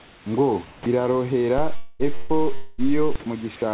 Ngo : "Irarohera epfo iyo mu gishanga!